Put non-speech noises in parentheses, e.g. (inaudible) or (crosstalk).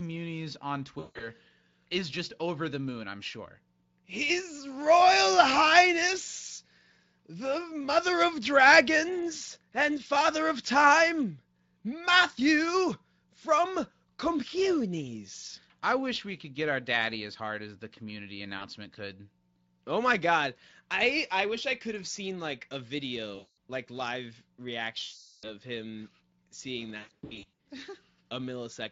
communities on Twitter is just over the moon, I'm sure. His Royal Highness the mother of dragons and father of time, Matthew from Communities. I wish we could get our daddy as hard as the community announcement could. Oh my god. I I wish I could have seen like a video, like live reaction of him seeing that tweet (laughs) a millisecond